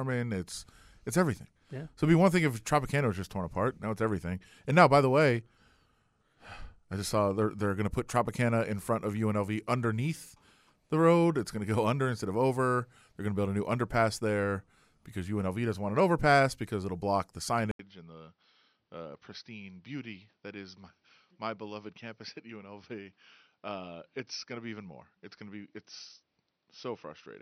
Harmon, it's it's everything. Yeah. So it'd be one thing if Tropicana was just torn apart. Now it's everything. And now, by the way, I just saw they're they're going to put Tropicana in front of UNLV underneath the road. It's going to go under instead of over. They're going to build a new underpass there because UNLV doesn't want an overpass because it'll block the signage and the uh, pristine beauty that is my, my beloved campus at UNLV. Uh, it's going to be even more. It's going to be it's so frustrating.